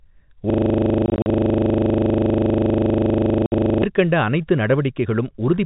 மேற்கண்ட அனைத்து நடவடிக்கைகளும் உறுதி